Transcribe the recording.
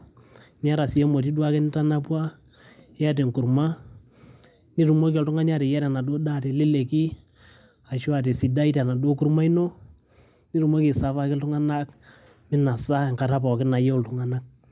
niata sii emoti duake nitanapua iyata enkurma nitumoki oltung'ani ateyiara enaduo daa teleleki ashua tesidai tenaduo kurma ino nitumoki aisavaki iltung'anak minasa enkata pookin nayieu iltung'anak.